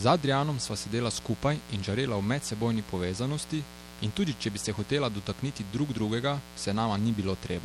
Z Adrijanom sva sedela skupaj in žarela v medsebojni povezanosti, in tudi če bi se hotela dotakniti drug drugega, se nama ni bilo treba.